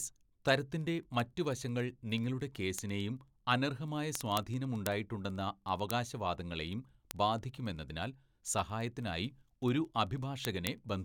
തരത്തിന്റെ മറ്റ് വശങ്ങൾ നിങ്ങളുടെ കേസിനെയും അനർഹമായ സ്വാധീനമുണ്ടായിട്ടുണ്ടെന്ന അവകാശവാദങ്ങളെയും ബാധിക്കുമെന്നതിനാൽ സഹായത്തിനായി ഒരു അഭിഭാഷകനെ